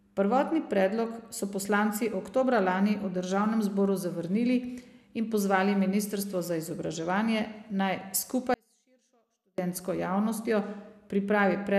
Prvotni predlog so poslanci oktobra lani v državnem zboru zavrnili in pozvali ministrstvo za izobraževanje, naj skupaj študentsko javnostjo pripravi